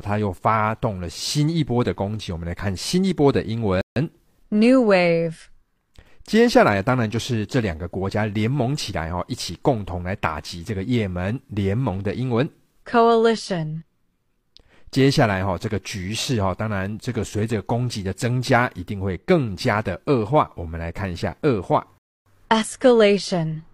它又发动了新一波的攻击。我们来看新一波的英文，new wave。接下来当然就是这两个国家联盟起来哦，一起共同来打击这个也门联盟的英文，coalition。接下来哈，这个局势哈，当然这个随着攻击的增加，一定会更加的恶化。我们来看一下恶化。Escalation。